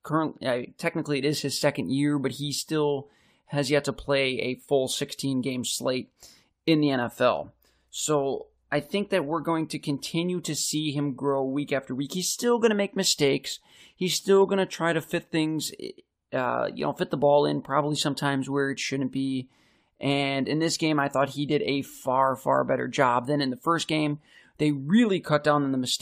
currently, uh, technically, it is his second year, but he still has yet to play a full 16 game slate in the NFL. So I think that we're going to continue to see him grow week after week. He's still going to make mistakes. He's still going to try to fit things uh, you know, fit the ball in probably sometimes where it shouldn't be. And in this game, I thought he did a far, far better job than in the first game. They really cut down on the mistakes.